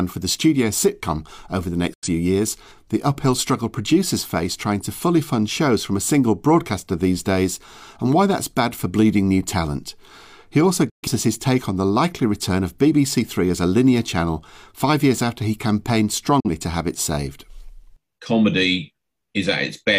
for the studio sitcom over the next few years, the uphill struggle producers face trying to fully fund shows from a single broadcaster these days, and why that's bad for bleeding new talent. He also gives us his take on the likely return of BBC Three as a linear channel, five years after he campaigned strongly to have it saved. Comedy is at its